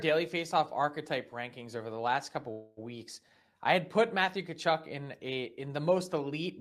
daily face-off archetype rankings over the last couple weeks, I had put Matthew Tkachuk in a in the most elite